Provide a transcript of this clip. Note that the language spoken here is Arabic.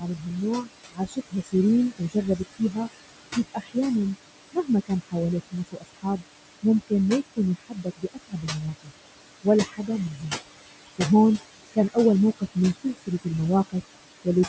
من هالنوع عاشتها سيرين وجربت فيها كيف أحيانا مهما كان حواليك ناس وأصحاب ممكن ما يكونوا حدك بأصعب المواقف ولا حدا منهم وهون كان أول موقف من سلسلة المواقف يلي